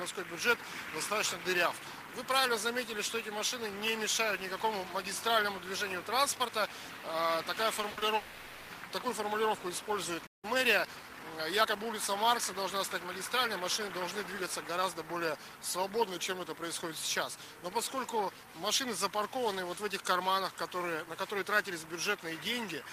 городской бюджет достаточно дыряв. Вы правильно заметили, что эти машины не мешают никакому магистральному движению транспорта. Э, такая формулировка, такую формулировку использует мэрия. Э, якобы улица Марса должна стать магистральной, машины должны двигаться гораздо более свободно, чем это происходит сейчас. Но поскольку машины запаркованы вот в этих карманах, которые, на которые тратились бюджетные деньги,